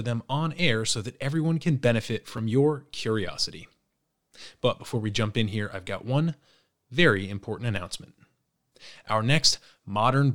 them on air so that everyone can benefit from your curiosity. But before we jump in here, I've got one very important announcement. Our next Modern